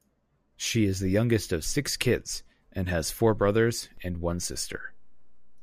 She is the youngest of six kids, and has four brothers and one sister.